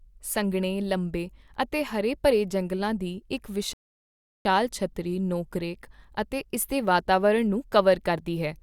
ਸੰਘਣੇ, ਲੰਬੇ ਅਤੇ ਹਰੇ ਭਰੇ ਜੰਗਲਾਂ ਦੀ ਇੱਕ ਵਿਸ਼ਾਲ ਛਤਰੀ ਨੋਕਰੇਕ ਅਤੇ ਇਸ ਦੇ ਵਾਤਾਵਰਣ ਨੂੰ ਕਵਰ ਕਰਦੀ ਹੈ।